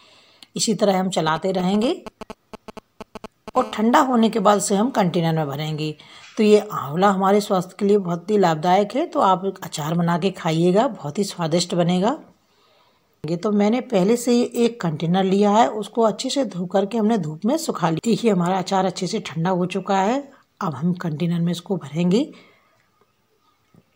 इसी तरह हम चलाते रहेंगे और ठंडा होने के बाद से हम कंटेनर में भरेंगे तो ये आंवला हमारे स्वास्थ्य के लिए बहुत ही लाभदायक है तो आप अचार बना के खाइएगा बहुत ही स्वादिष्ट बनेगा ये तो मैंने पहले से ही एक कंटेनर लिया है उसको अच्छे से धो करके हमने धूप में सुखा लिया देखिए हमारा अचार अच्छे से ठंडा हो चुका है अब हम कंटेनर में इसको भरेंगे